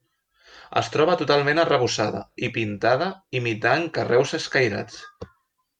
Es troba totalment arrebossada i pintada, imitant carreus escairats.